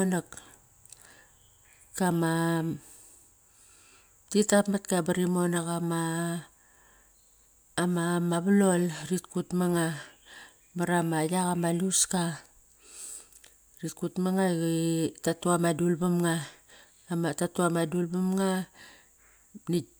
monak, ama ritap matka ba rimonak ama valol irit kut manga var ama yak ama luska. Rit kut mango iratu ama dul vam nga tatu ama dul vam nga nakt